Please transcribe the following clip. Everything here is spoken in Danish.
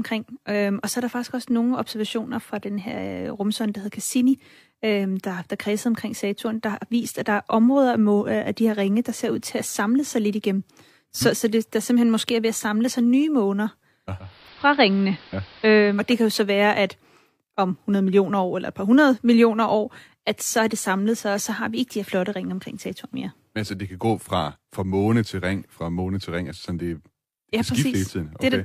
omkring. Øhm, og så er der faktisk også nogle observationer fra den her øh, rumsonde, der hedder Cassini, øhm, der, der kredser omkring Saturn, der har vist, at der er områder øh, af, de her ringe, der ser ud til at samle sig lidt igennem. Så, hmm. så det, der simpelthen måske er ved at samle sig nye måner ja. fra ringene. Ja. Øhm, og det kan jo så være, at om 100 millioner år, eller et par hundrede millioner år, at så er det samlet sig, og så har vi ikke de her flotte ringe omkring Saturn mere. Men altså, det kan gå fra, fra måne til ring, fra måne til ring, altså sådan det Ja, præcis. hele tiden. Okay. Det, er,